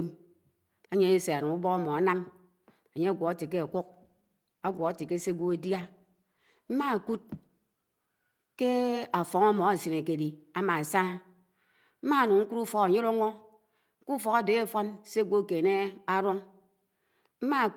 ayié sésélád úbo̱k ámm̱o ánám̱. aṉyé ágẃo̱ átíke ákúk, ágúo áti̱ké sè aḡwo adiā. Mma kúd ké áto̱n ám̱o ásiṉe kè áli ámásáná, nún ṉkúd úfok ánye álúho ké úfo̱k áde áto̱n sē ágw̄ọ áké kéṉe álúng, m̱má